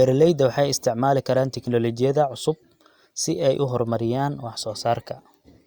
Beeralayda waxay isticmaali karaan tignoolajiyada cusub si ay u horumariyaan wax soo saarka.